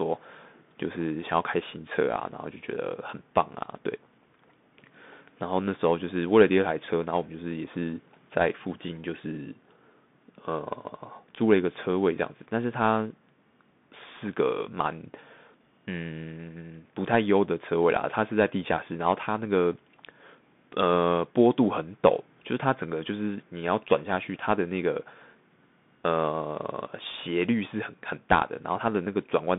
说就是想要开新车啊，然后就觉得很棒啊，对。然后那时候就是为了第二台车，然后我们就是也是在附近，就是呃租了一个车位这样子。但是它是个蛮嗯不太优的车位啦，它是在地下室，然后它那个呃坡度很陡，就是它整个就是你要转下去，它的那个呃斜率是很很大的，然后它的那个转弯